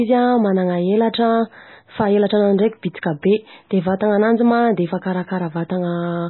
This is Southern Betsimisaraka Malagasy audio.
izy an manana elatra an, fa elatra ananjy ndreka bitika be, de vatana ananjy ma defa karakara vatana